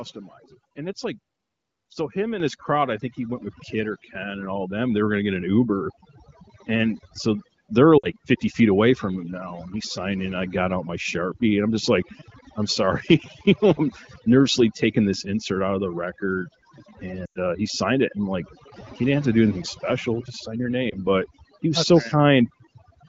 customize it. And it's like, so him and his crowd, I think he went with Kit or Ken and all them. They were going to get an Uber, and so they're like fifty feet away from him now. And he's signing. I got out my sharpie, and I'm just like, I'm sorry. I'm nervously taking this insert out of the record, and uh, he signed it. I'm like, he didn't have to do anything special. Just sign your name. But he was That's so right. kind